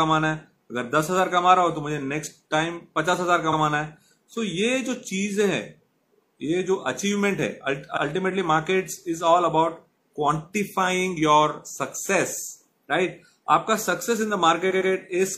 कमाना है अगर दस हज़ार कमा रहा हूं तो मुझे नेक्स्ट टाइम पचास हज़ार कमाना है सो so, ये जो चीज़ है ये जो अचीवमेंट है ultimately markets is all about quantifying your success right आपका success in the market is